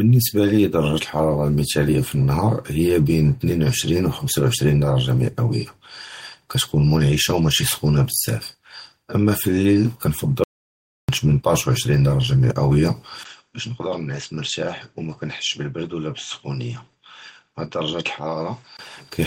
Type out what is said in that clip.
בִּנְסְבַּה לִי דַרַגַת הַחֹם הַמִּשְׁתַּלֵּמָה בְּיוֹם הִיא בֵּין עֶשְׂרִים וּשְׁנֵי לְעֶשְׂרִים וְחֲמֵשָׁה דִּגְרַת מֵאָה, קִתְכּוּן מְנַעֲשָׁה וְלָא חַם בְּזוֹב. אֵמָא לַיְלָה קַאנ כָּאן פַּרְתִּיךִי שְׁמֹנַה עָשָׂר לְעֶשְׂרִים דִּגְרַת מֵאָה, בַּשּׁוּם נִתְחַנֵּן נִשְׁנַע וְנִרְתַּاح בִּלְלָא חֹם וּלְלָא קוֹר. הַדְּרָגוֹת הָאֵלֶּה מַעֲשִׂים